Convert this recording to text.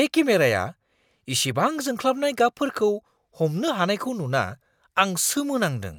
केमेराया इसेबां जोंख्लाबनाय गाबफोरखौ हमनो हानायखै नुना आं सोमो नांदों!